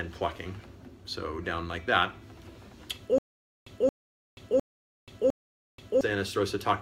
and plucking. So down like that. de Henestrosa talked